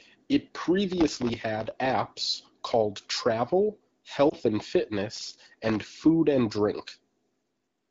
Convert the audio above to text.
It previously had apps called Travel, Health and Fitness, and Food and Drink.